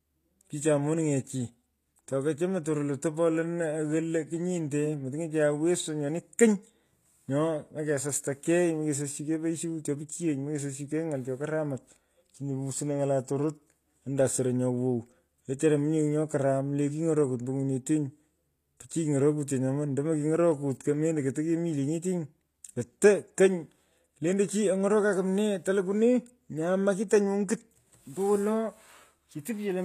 Chicho menuny’echi. toko chemei tororot lo topo lo ono agno lo. kinyinte. motiny’eticha nye owesyo nyoni keny. Nyo mokesastakei nya kesosyikei peghisheut cho pichiyech moko. kesosyikeing’al cho karamach chinu husnei ny’ala tororot andan soro nyo wow. Wechara mominye kigh nyo karam le kiny’orokut ombo nywinyinete. pichiy kiny’oroku nyomani ndomo kiny’orokut ko mendo koto kemi lenyetenyi. ata kony lente chi any’orokan kumnee to lukwunee. nyoo aman kitanyo angit ombowolo kitipyo lo